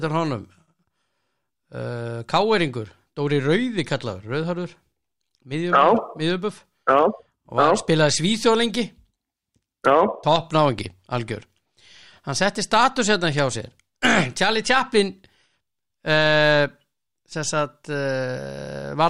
honum uh, eh, Káeringur Dóri Rauði kallaður, Rauðharður miðjöfböf og hann spilaði svíþjóðlengi toppnáðengi, algjör hann setti status hérna hjá sér Charlie Chaplin uh, sagt, uh, varð